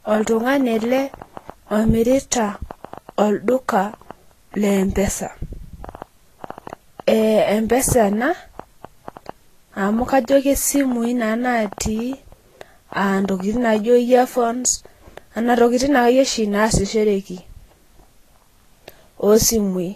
oltungani elebomirita olduka le empesa empesa ena amu kajo nanu simui natii ntokitin naijo earphones ntokitin oshibnaasishoreki osimui